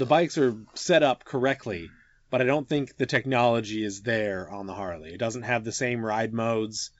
the bikes are set up correctly, but I don't think the technology is there on the Harley. It doesn't have the same ride modes,